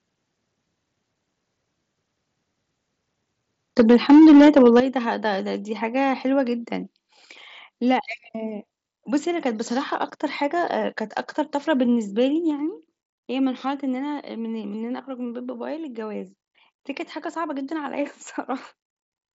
طب الحمد لله طب والله ده ده ده دي حاجة حلوة جدا لا بصي انا كانت بصراحة اكتر حاجة آه، كانت اكتر طفرة بالنسبة لي يعني هي مرحلة ان انا من من ان انا اخرج من بيت بابايا للجواز دي كانت حاجة صعبة جدا عليا بصراحة